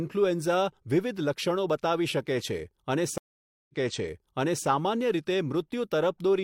influenza વિવિધ લક્ષણો બતાવી શકે છે અને સામાન્ય રીતે મૃત્યુ તરફ દોરી